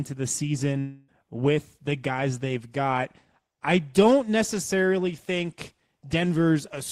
into the season with the guys they've got. I don't necessarily think Denver's